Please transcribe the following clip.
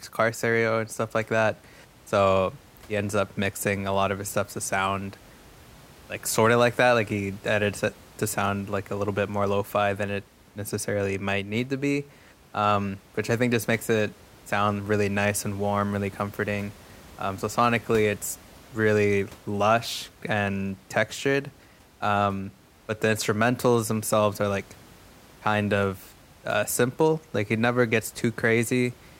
car stereo and stuff like that. So he ends up mixing a lot of his stuff to sound like sort of like that. Like he edits it to sound like a little bit more lo-fi than it necessarily might need to be, um, which I think just makes it sound really nice and warm, really comforting. Um, so sonically, it's really lush and textured. Um, but the instrumentals themselves are like kind of uh, simple. Like it never gets too crazy,